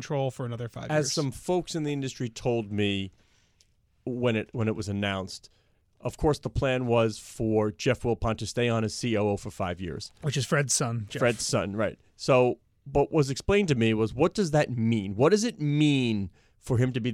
control for another five as years. As some folks in the industry told me when it when it was announced of course, the plan was for Jeff Wilpon to stay on as COO for five years, which is Fred's son. Jeff. Fred's son, right? So, what was explained to me was, what does that mean? What does it mean for him to be